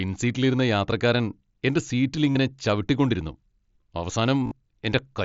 പിൻസീറ്റിലിരുന്ന യാത്രക്കാരൻ എൻ്റെ സീറ്റിൽ ഇങ്ങനെ ചവിട്ടിക്കൊണ്ടിരിടുന്നു, അവസാനം എൻ്റെ